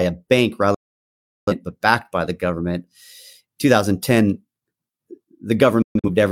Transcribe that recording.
a bank rather but backed by the government 2010 the government moved